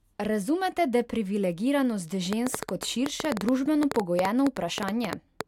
Razumete deprivilegiranost žensk kot širše, družbeno pogojeno vprašanje?